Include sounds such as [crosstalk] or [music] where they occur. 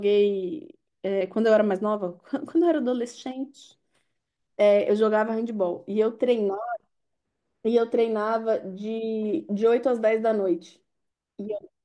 joguei é, quando eu era mais nova, [laughs] quando eu era adolescente, é, eu jogava handball. E eu treinava, e eu treinava de, de 8 às 10 da noite.